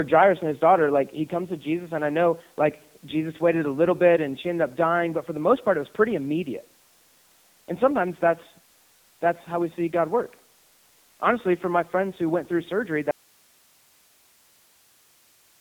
Jairus and his daughter, like he comes to Jesus, and I know like Jesus waited a little bit and she ended up dying, but for the most part, it was pretty immediate. And sometimes that's that's how we see God work. Honestly, for my friends who went through surgery, that's